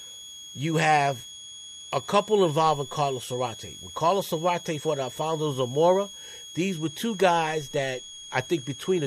You have a couple involving Carlos Zarate. When Carlos Zarate fought Alfonso Zamora, these were two guys that I think between the